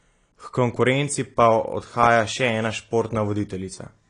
H konkurenci pa odhaja še ena športna voditeljica.